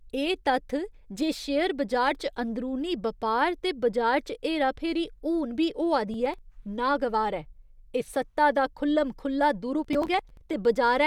एह् तत्थ जे शेयर बजार च अंदरूनी बपार ते बजार च हेराफेरी हून बी होआ दी ऐ, नागवार ऐ। एह् सत्ता दा खु'ल्लम खु'ल्ला दुरूपयोग ऐ ते बजारै